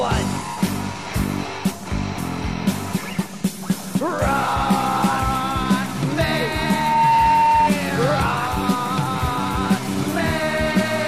blood. Rock.